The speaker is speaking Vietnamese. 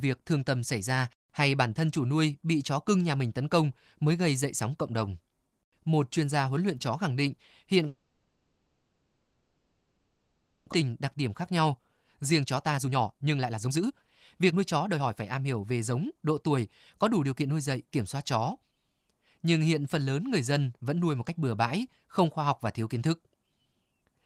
việc thương tâm xảy ra hay bản thân chủ nuôi bị chó cưng nhà mình tấn công mới gây dậy sóng cộng đồng. Một chuyên gia huấn luyện chó khẳng định hiện tình đặc điểm khác nhau. Riêng chó ta dù nhỏ nhưng lại là giống dữ. Việc nuôi chó đòi hỏi phải am hiểu về giống, độ tuổi, có đủ điều kiện nuôi dạy, kiểm soát chó, nhưng hiện phần lớn người dân vẫn nuôi một cách bừa bãi, không khoa học và thiếu kiến thức.